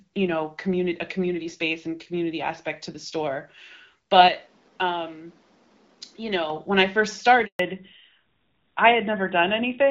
you know community a community space and community aspect to the store but um, you know when i first started i had never done anything